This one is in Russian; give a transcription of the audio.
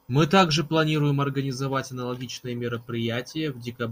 Мы также планируем организовать аналогичное мероприятие в декабре